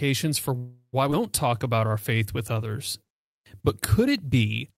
for why we don't talk about our faith with others. But could it be